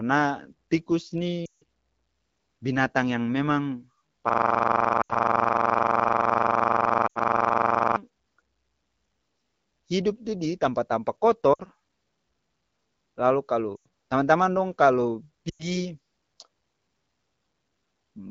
Karna tikus ni binatang yang memang memang hidup tu di tampa-tampa kotor. Lalu kalu, tamang-tamang dong kalu pigi